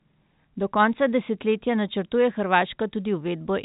Do konca desetletja načrtuje Hrvaška tudi uvedbo